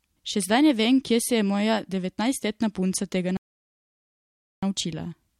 Še zdaj ne vem, kje se je moja devetnajstletna punca tega naučila.